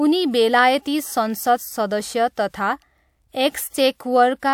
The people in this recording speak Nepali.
उनी बेलायती संसद सदस्य तथा एक्सचेक्वरका